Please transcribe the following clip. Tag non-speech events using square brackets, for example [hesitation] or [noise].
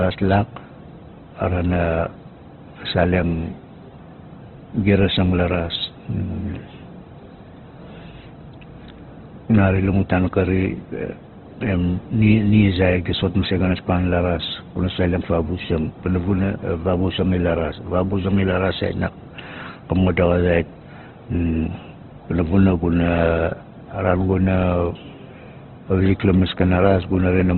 girazing la raas naari la mun taan kari em ni- ni zaat gai soxot masei gamat paan la raas pana saaleng faabusing ila raas saait [unintelligible] ka mo- mo daxa zaut [hesitation] pana vuna guna a raan guna wizik la maskana raas guna raain a